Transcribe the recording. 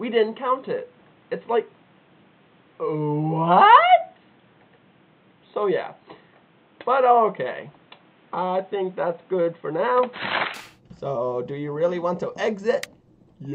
we didn't count it. It's like, what? So yeah, but okay. I think that's good for now. So do you really want to exit?